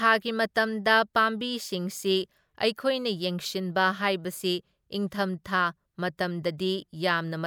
ꯊꯥꯒꯤ ꯃꯇꯝꯗ ꯄꯥꯝꯕꯤꯁꯤꯡꯁꯤ ꯑꯩꯈꯣꯏꯅ ꯌꯦꯡꯁꯤꯟꯕ ꯍꯥꯏꯕꯁꯤ ꯏꯪꯊꯝꯊꯥ ꯃꯇꯝꯗꯗꯤ ꯌꯥꯝꯅ